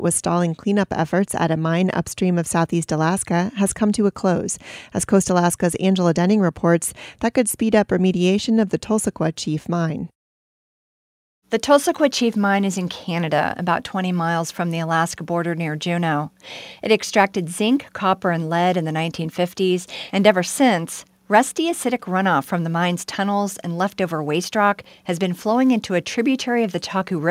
was stalling cleanup efforts at a mine upstream of southeast Alaska has come to a close. As Coast Alaska's Angela Denning reports, that could speed up remediation of the Tulsequa Chief Mine. The Tulsequa Chief mine is in Canada, about 20 miles from the Alaska border near Juneau. It extracted zinc, copper, and lead in the 1950s, and ever since, Rusty acidic runoff from the mine's tunnels and leftover waste rock has been flowing into a tributary of the Taku